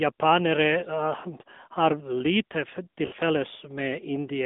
Japanere har lite fe til felles med indere.